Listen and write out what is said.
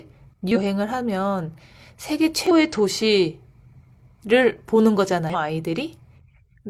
여행을 하면 세계 최고의 도시를 보는 거잖아요, 아이들이.